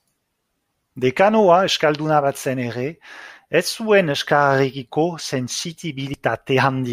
Dekanoa euskalduna bazen ere, ez zuen euskararekiko sentsibilitate